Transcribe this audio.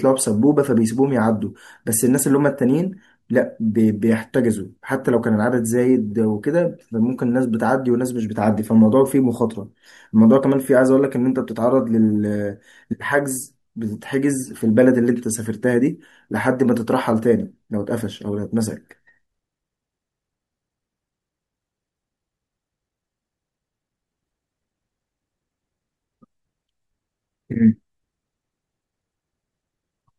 بيطلعوا بسبوبه فبيسيبوهم يعدوا بس الناس اللي هم التانيين لا بي... بيحتجزوا حتى لو كان العدد زايد وكده فممكن الناس بتعدي وناس مش بتعدي فالموضوع فيه مخاطره الموضوع كمان فيه عايز اقول لك ان انت بتتعرض لل الحجز بتتحجز في البلد اللي انت سافرتها دي لحد ما تترحل تاني لو اتقفش او لو اتمسك مم.